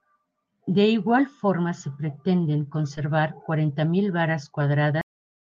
De igual forma se pretende conservar cuarenta mil varas cuadradas